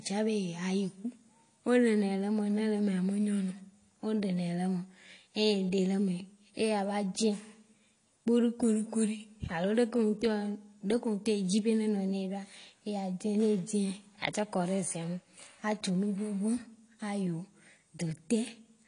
dzea be ya yeku. Wo ɖenɛ le me ne ele mea me nyɔnao. O ɖenɛ le me. Eye eɖe leme eya va dzẽ ya kpoɖi koɖikoɖikoɖi. Alo ɖeke wo ŋtɔ-ɖeke wo ŋtɔ edzi be ne nɔ nɛ ɖa eya dzẽ, ne edzẽa, a tsɔ kɔɖe zea me a tsu nu kekekeke, ayo, gletɛ,